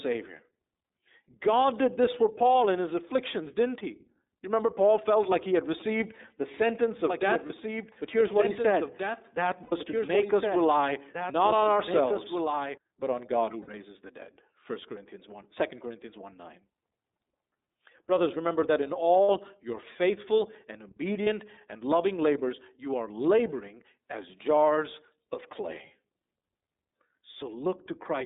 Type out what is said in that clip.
Savior. God did this for Paul in his afflictions, didn't he? You remember, Paul felt like he had received the sentence of death? But here's what he said that was to make us rely not on ourselves, but on God who raises the dead. 1 Corinthians 1, 2 Corinthians 1 9. Brothers, remember that in all your faithful and obedient and loving labors, you are laboring as jars of clay. So look to Christ